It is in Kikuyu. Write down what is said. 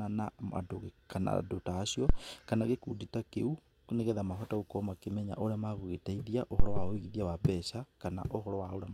na andũ ta acio kana gĩkundi ta kĩu, nĩgetha makorwo makĩmenya ũrĩa megũgĩteithia ũhoro wa wũigithia wa mbeca kana ũhoro wa